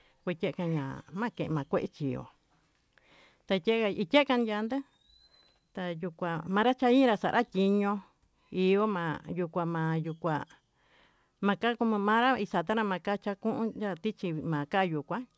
vixhi keña'a make makué chió taye'e yenga yankió tayuu kua manra xañiña tanra chiñii iho ma'a yuu kuá, ma'a yu kuá makaku makanra ixata machata nuu hu nandichi makayu yuu kua